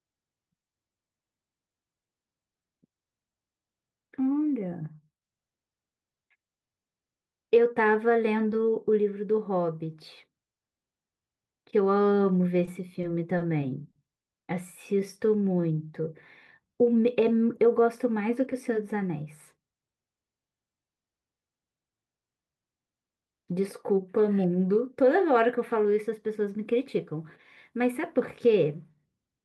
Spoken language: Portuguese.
olha. Eu tava lendo o livro do Hobbit, que eu amo ver esse filme também. Assisto muito. O me- é- eu gosto mais do que O Senhor dos Anéis. Desculpa, mundo. Toda hora que eu falo isso, as pessoas me criticam. Mas sabe por quê?